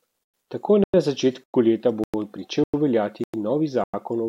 Takoj na začetku leta bo pričel veljati novi zakon